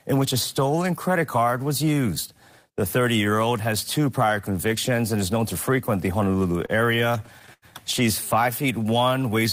in which a stolen credit card was used. The 30-year-old has two prior convictions and is known to frequent the Honolulu area. She's 5 feet 1, weighs